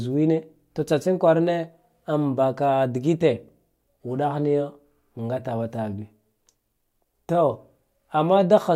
zuwain to tsatsin kwarane in baka digite udah niya nga taba taba biya to ama da ha ha